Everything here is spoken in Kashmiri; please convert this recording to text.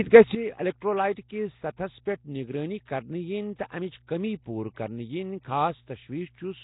گَژھہِ الیکٹرٛولایِٹ کِس سطحس پیٛٹھ نِگرٲنی کرنہٕ یِنۍ تہٕ امِچ کٔمی پوٗرٕ کرنہٕ یِنۍ، خاص تشویش چھُ